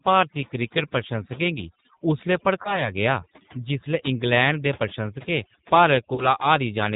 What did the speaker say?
भारती cricket प्रशंसकें गी उसलै भड़काया गेआ जिसलै इंग्लैंड दे प्रशंसकें भारत कोला हारी जाने